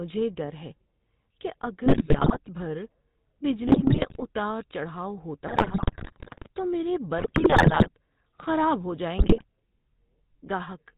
مجھے ڈر ہے کہ اگر رات بھر بجلی میں اتار چڑھاؤ ہوتا رہا تو میرے برقی آلات خراب ہو جائیں گے۔ (گاہک)